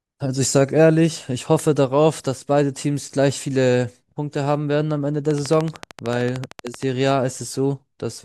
Also ich sage ehrlich, ich hoffe darauf, dass beide Teams gleich viele Punkte haben werden am Ende der Saison, weil in Serie A ist es so, dass